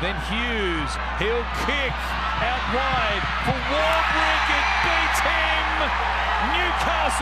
then Hughes. He'll kick out wide for Warbrick. Newcastle,